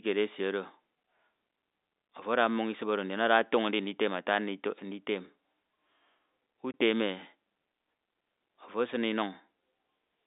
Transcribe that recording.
ke edesi oro afo ada mmoñ isip oro ada etem ata nditem utem e ofo esin inuñ